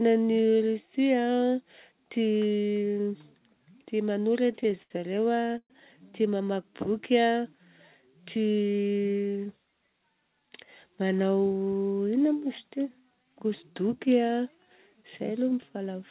Rosia a: tia manoratra arizareo a, tia mamaky boky a, tia manao inona moa izy teo? kosodoky a. Izay aloha ny